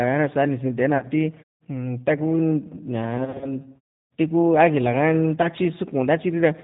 ra sa ni sinteena ti taku ñaa tiku águila ha ntayi suku ntatyiri ra